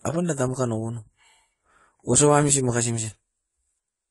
Apan tamaran ou-on, osia amisin.